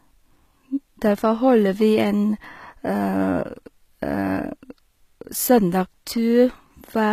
Derfor holder vi en søndagstur hver